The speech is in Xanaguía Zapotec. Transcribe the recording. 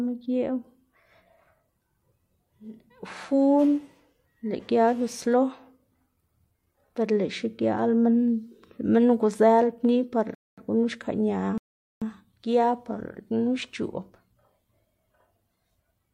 geꞌw, jun lëꞌ gia c̲h̲uslo per lëꞌ xigi al minn lëꞌ minn uguzëla pni par lëꞌ gunu xkaꞌña gia par lëꞌ gunu xc̲h̲oꞌb,